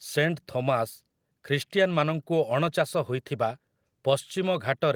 Saint Thomas ଖ୍ରୀଷ୍ଟିଆନମାନଙ୍କୁ ଅଣଚାଷ ହୋଇଥିବା ପଶ୍ଚିମ ଘାଟ